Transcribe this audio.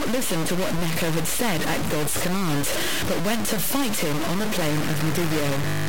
listen to what Necho had said at God's command, but went to fight him on the plain of Megiddo.